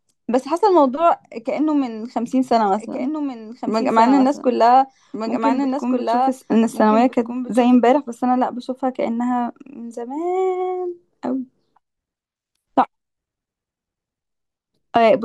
بس حصل الموضوع كأنه من خمسين سنة مثلا مج- مع ان الناس كلها ممكن بتكون بتشوف الس- ان الثانوية كانت زي امبارح بس انا لا بشوفها كأنها من زمان قوي صح. آه،